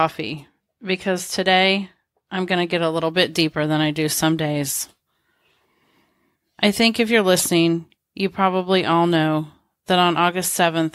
coffee because today I'm going to get a little bit deeper than I do some days. I think if you're listening, you probably all know that on August 7th